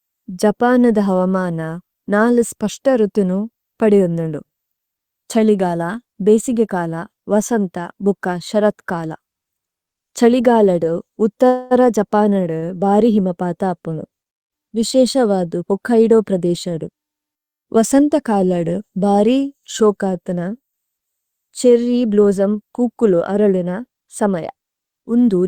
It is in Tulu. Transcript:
ജപാനദദ ഹവമാനാ നാലിസ പഷടരരതിനം പഡിഓനനിദം। ചളിഗാലാ, ബഇസിഗികാലാ, വസംതാ, ബകാ ശരതകാലാ। ചളിഗാലാദ, ഉതടരാ ജപാനാദ, ബാരി ഹിമപാതാപനം, വിശഇഷവാദ ഹഓകാഇഡഓ പരദിശാദ। വസനതാകാലാദ, ബാരി ശഓകാതനാ, ചിരി ബലഓജമ, പംകിലം അരലനാ, സമയാ। ഉനദം